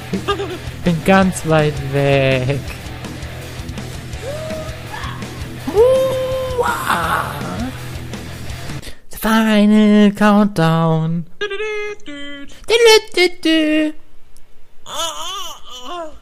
Ich bin ganz weit weg. Wow. The final countdown. A great